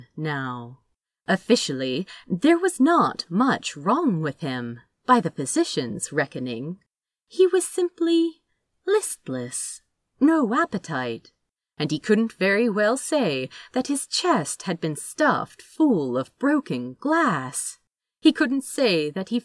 now. Officially, there was not much wrong with him, by the physician's reckoning. He was simply listless, no appetite, and he couldn't very well say that his chest had been stuffed full of broken glass. He couldn't say that he